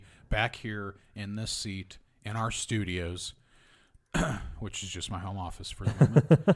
back here in this seat in our studios, which is just my home office for the moment.